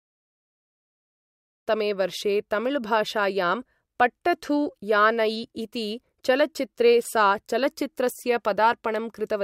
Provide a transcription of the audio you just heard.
त्रयोदशाधिक द्विसहस्रं तमे वर्षे तमिलभाषायां पट्टथु यानाई इति चलच्चित्रे सा चलच्चित्रस्य पदार्पणं कृतवती